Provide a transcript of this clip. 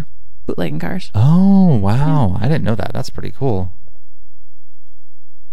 bootlegging cars. Oh wow! Yeah. I didn't know that. That's pretty cool.